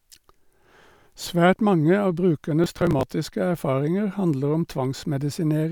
Svært mange av brukernes traumatiske erfaringer handler om tvangsmedisinering